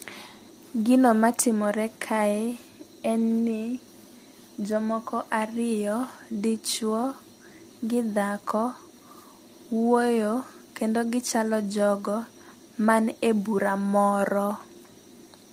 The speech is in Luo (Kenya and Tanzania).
Gino matimore kae en ni jomoko ariyo dichuo gi dhako wuoyo kendo gichalo jogo man e bura moro.